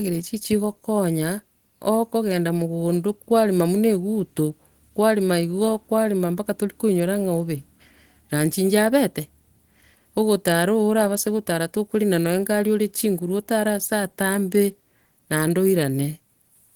echi chigokonya, okogenda mogondo kwarema buna eguto, kwarema igo kwarema mpaka torikoinyora ing'a obe, lunch iyabete? Ogotara o- orabase gotara tokorina no nye egari ore chinguru otare ase atambe, naende oirane.